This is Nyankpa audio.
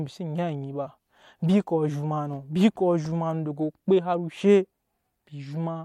mbi xse nyi anyi ba mbi kɔ zhoma nɔ mbi kɔ zhoma nɔ daga okpe har oshe mbi zhoma